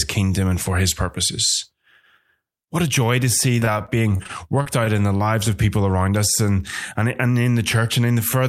kingdom and for his purposes what a joy to see that being worked out in the lives of people around us and, and, and in the church and in the furtherance